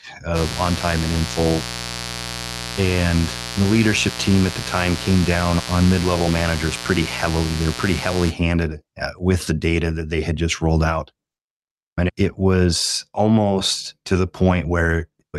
of on time and in full. And the leadership team at the time came down on mid level managers pretty heavily. They were pretty heavily handed uh, with the data that they had just rolled out. And it was almost to the point where it